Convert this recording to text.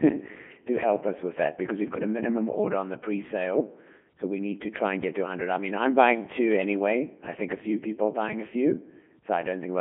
do help us with that because we've got a minimum order on the pre-sale. So we need to try and get to 100. I mean, I'm buying two anyway. I think a few people are buying a few, so I don't think we'll